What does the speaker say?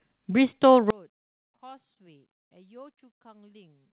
Bristol Road Causeway and Yio Chu Kang Link